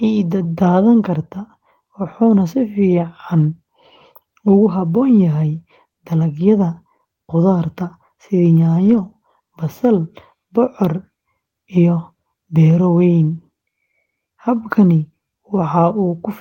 ciidda daadan karta, wuxuuna si fiican ugu habboon yahay dalagyada khudaarta sida yaanyo, basal, bocor, iyo beero waaweyn. Habkani waxa uu ku